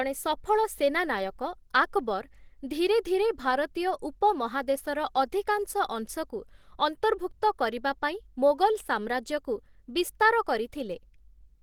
ଜଣେ ସଫଳ ସେନାନାୟକ, 'ଆକବର' ଧୀରେ ଧୀରେ ଭାରତୀୟ ଉପମହାଦେଶର ଅଧିକାଂଶ ଅଂଶକୁ ଅନ୍ତର୍ଭୁକ୍ତ କରିବା ପାଇଁ ମୋଗଲ ସାମ୍ରାଜ୍ୟକୁ ବିସ୍ତାର କରିଥିଲେ ।